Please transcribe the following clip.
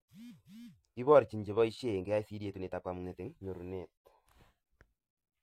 Ibrochin cheboishee eng KICD yetunetab kamuget eng nyorunet